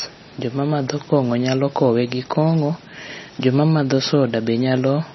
joma madho kong'o nyalo kowe gi kong'o joma madho soda be nyalo